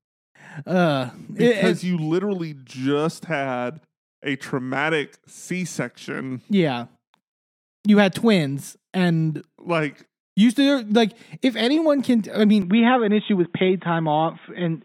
Uh, because it, you literally just had a traumatic C-section. Yeah, you had twins, and like you to like if anyone can. I mean, we have an issue with paid time off and